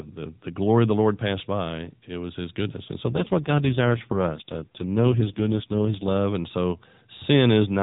the, the, glory of the Lord passed by, it was his goodness. And so that's what God desires for us to, to know his goodness, know his love. And so sin is